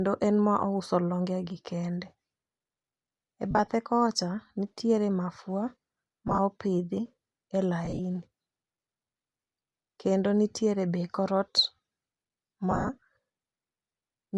en ema ouso longe gi kende. E bathe kocha nitiere mafua ma opidhi e laini. Kendo nitiere be kor ot ma